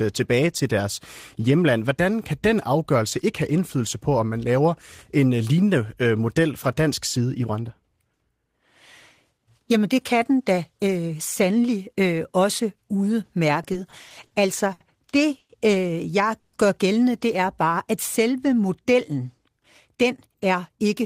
øh, tilbage til deres hjemland. Hvordan kan den afgørelse ikke have indflydelse på, om man laver en øh, lignende øh, model fra dansk side i Rwanda? Jamen det kan den da øh, sandelig øh, også udmærket. Altså det, øh, jeg gør gældende, det er bare, at selve modellen, den er ikke